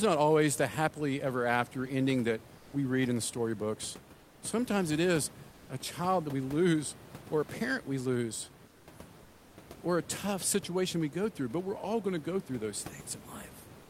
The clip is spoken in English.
not always the happily ever after ending that we read in the storybooks. Sometimes it is a child that we lose, or a parent we lose, or a tough situation we go through, but we're all going to go through those things in life.